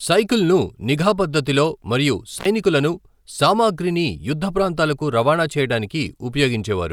సైకిల్ను నిఘా పద్ధతిలో మరియు సైనికులను, సామాగ్రిని యుద్ధ ప్రాంతాలకు రవాణా చేయడానికి ఉపయోగించేవారు.